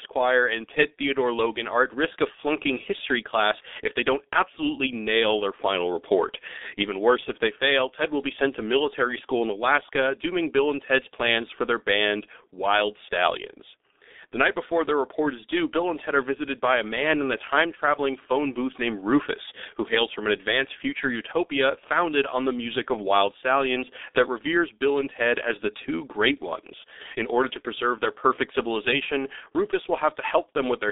Esquire and Ted Theodore Logan are at risk of flunking history class if they don't absolutely nail their final report. Even worse, if they fail, Ted will be sent to military school in Alaska, dooming Bill and Ted's plans for their band Wild Stallions. The night before their report is due, Bill and Ted are visited by a man in a time traveling phone booth named Rufus, who hails from an advanced future utopia founded on the music of wild stallions that reveres Bill and Ted as the two great ones. In order to preserve their perfect civilization, Rufus will have to help them with their